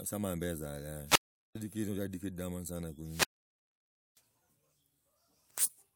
itse mala ambetzo eena, liduka hilyo liabihe lidiko libii